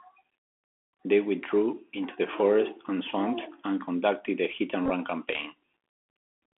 They withdrew into the forests and swamps and conducted a hit-and-run campaign.